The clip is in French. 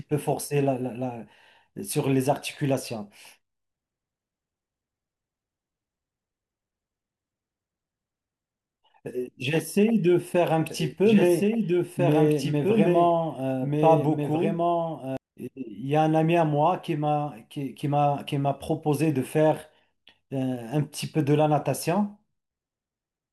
peu forcer la, la- la- sur les articulations. J'essaie de faire un petit peu, mais, mais, mais vraiment euh, pas beaucoup. Il y a un ami à moi qui m'a qui, qui m'a qui m'a proposé de faire euh, un petit peu de la natation.